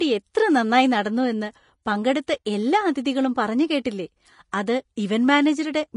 എത്ര നന്നായി നടന്നു എന്ന് പങ്കെടുത്ത എല്ലാ അതിഥികളും പറഞ്ഞ കേട്ടില്ലേ, അത് ഇവന്‍റ് മാനേജരുടെ